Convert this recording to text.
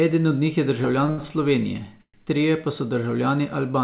Eden od njih je državljan Slovenije, trije pa so državljani